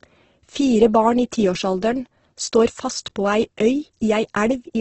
Fire barn i tiårsalderen står fast på ei øy i ei elv